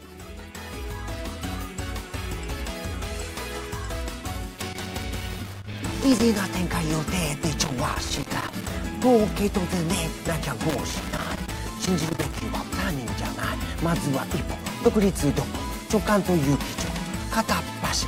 イーな展開予定で調和したい統計とてねなきゃこうしない信じるべきは他人じゃないまずは一歩独立どこ直感と勇気ちょ片っ端